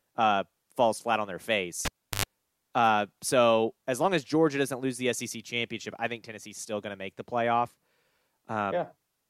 uh, falls flat on their face. Uh, so as long as Georgia doesn't lose the SEC championship, I think Tennessee's still going to make the playoff. Um, yeah.